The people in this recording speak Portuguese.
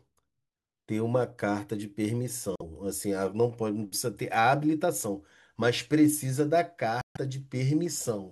ter uma carta de permissão. Assim, a- não pode, não precisa ter a habilitação, mas precisa da carta de permissão.